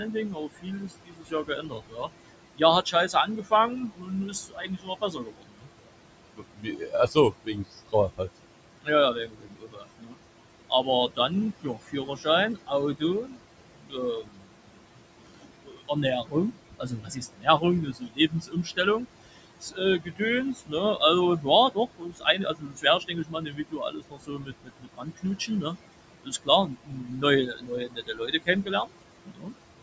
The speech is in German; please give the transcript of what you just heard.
allen Dingen, aber vieles dieses Jahr geändert, ja. Ja, hat scheiße angefangen, und ist eigentlich immer besser geworden, ne? Wie, achso, wegen des Trauerfalls. Ja, ja, wegen, wegen Obe, ne? Aber dann, ja, Führerschein, Auto, ähm, Ernährung, also was ist Ernährung, eine so Lebensumstellung, äh, Gedöns, ne, also ja, doch, das eine, also das wäre, ich, denke ich mal, in dem Video alles noch so mit, mit, mit ranknutschen, ne, ist klar, neue, neue nette Leute kennengelernt, ne,